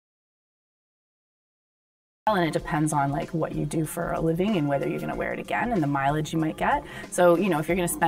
and it depends on like what you do for a living and whether you're going to wear it again and the mileage you might get. So, you know, if you're going to spend